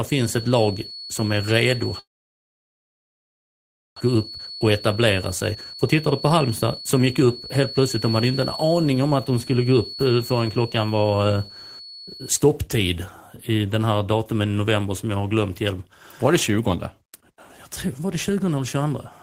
finns ett lag som är redo gå upp och etablera sig. För tittar du på Halmstad som gick upp helt plötsligt, de hade inte en aning om att de skulle gå upp eh, förrän klockan var eh, stopptid i den här datumen i november som jag har glömt Hjelm. Var det 20? Jag tror, var det 20 eller 22?